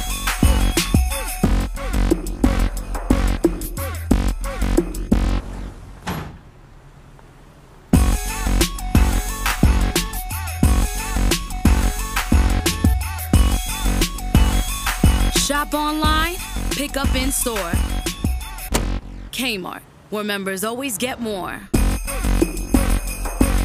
Shop online, pick up in store. Kmart, where members always get more.